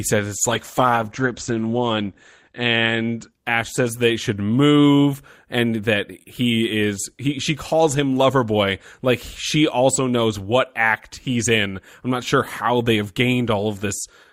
says it's like five drips in one, and Ash says they should move, and that he is. He she calls him lover boy. Like she also knows what act he's in. I'm not sure how they have gained all of this